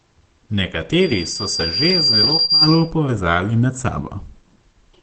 Nekateri so se že zelo kmalu povezali med sabo.